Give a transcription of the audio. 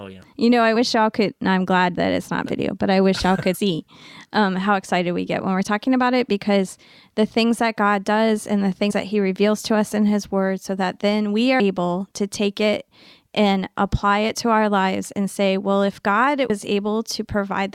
Oh yeah. You know, I wish y'all could. I'm glad that it's not video, but I wish y'all could see um, how excited we get when we're talking about it because the things that God does and the things that He reveals to us in His Word, so that then we are able to take it and apply it to our lives and say, well, if God was able to provide